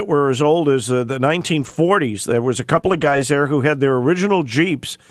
were as old as uh, the 1940s. There was a couple of guys there who had their original Jeeps